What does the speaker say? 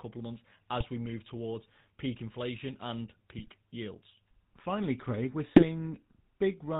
couple of months as we move towards peak inflation and peak yields. Finally, Craig, we're seeing big